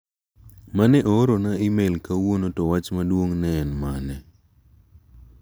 Mane oorona imel kawuono to wwach maduong' ne en mane?